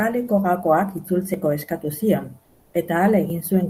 Lokaleko gakoak itzultzeko eskatu zion, eta hala egin zuen